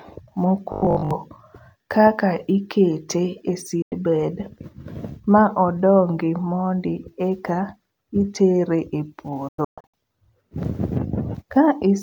Mokwongo kaka ikete e seedbed ma odongi mondi eka itere e puodho. Ka